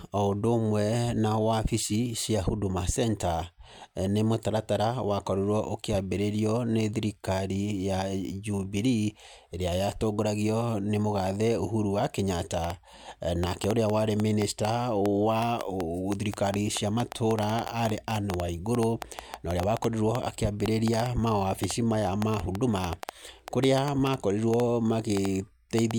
o ũndũ ũmwe na wabici cia Huduma Center nĩ mũtaratara wakorirwo ũkĩambĩrĩrio nĩ thirikari ya Jubilee ĩrĩa yatongoragio nĩ mũgathe Uhuru wa Kenyatta. Nake ũrĩa warĩ Minister wa thirikari cia matũra arĩ Anne Waigũrũ, na ũrĩa wakorirwo akĩambĩrĩria mawabici maya ma Huduma. Kũrĩa makorirwo magĩteithia